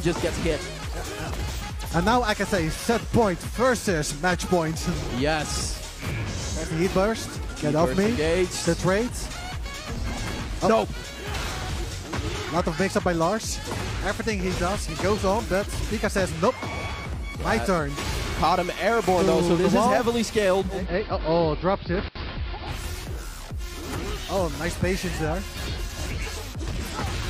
just gets hit. And now I can say set point versus match point. Yes. There's the heat burst. Get heat off burst me. Engaged. The trade. Oh. Nope. A lot of mix up by Lars. Everything he does, he goes on, but Pika says, nope, my turn. Caught him airborne Ooh, though, so this is heavily scaled. Hey, uh oh, drops it. Oh, nice patience there.